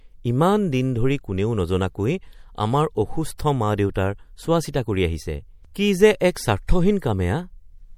ইমান দিন ধৰি কোনেও নজনাকৈ আমাৰ অসুস্থ মা-দেউতাৰ চোৱাচিতা কৰি আহিছে। কি যে এক স্বাৰ্থহীন কাম এয়া।